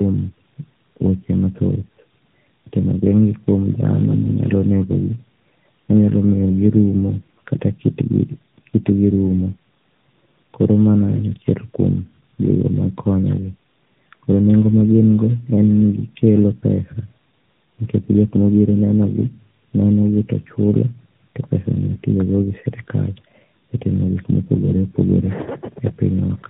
weche mathoth, itemo geng gi kuom dhano manyalo nego gi ,manyalo miyo kit gi rumo ,koro mano en achiel kuom gigo ma konyogi .Kuom nengo ma gin go en ni gikelo pesa nikech jogo mobiro neno gi neno gi to chulo to pesano itiyo go gi sirikal e timo gik mopogore opogore e pinywa ka.